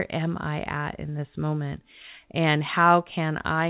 am I at in this moment? And how can I